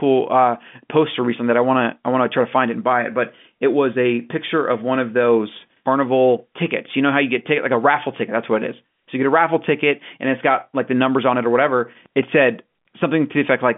cool uh, poster recently that I want to I want to try to find it and buy it. But it was a picture of one of those carnival tickets. You know how you get ticket like a raffle ticket. That's what it is. So you get a raffle ticket and it's got like the numbers on it or whatever. It said something to the effect like